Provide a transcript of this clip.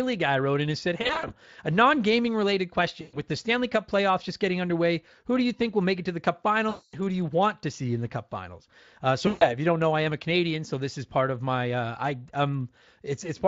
guy wrote in and said, Hey, Adam, a non gaming related question. With the Stanley Cup playoffs just getting underway, who do you think will make it to the Cup finals who do you want to see in the Cup finals? Uh, so, if you don't know, I am a Canadian. So, this is part of my, uh, I, um, it's, it's part